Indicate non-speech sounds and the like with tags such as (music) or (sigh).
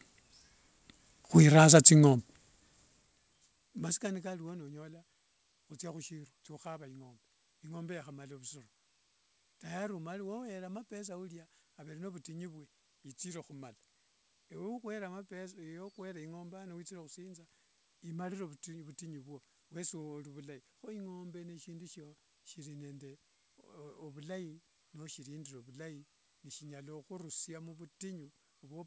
khwiran sa thingombe. Masika nikaliwo nonyola khuthia khushiro khuthia khukhava ingombe, ingombe eyo yakhamala vusiro tayari omalire (hesitation) woyere mapesia ulia avere novutinyu vwe ithire khumala, ewe ukhwere mapesa (unintelligible) ukhwere ingombe ano withirire khusintha imarire vutinyu vwo (hesitation) wesi olivulai, kho ingombe nishindu shilai noshilinende vulai neshinyala ukhurusia mvutinyu